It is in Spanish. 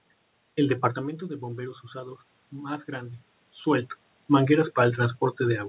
El departamento de bomberos usados más grande, suelto, mangueras para el transporte de